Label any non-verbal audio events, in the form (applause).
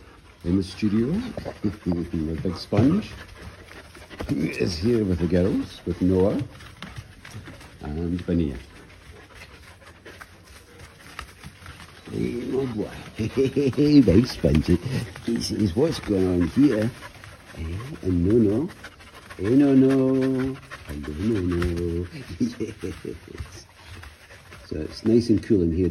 in the studio. (laughs) the big sponge is here with the girls, with Noah and Benia. Hey, my boy. big sponge. This is what's going on here. Hey, eh, and no, no. Hey, eh, no, no. And no, no. (laughs) yes. So it's nice and cool in here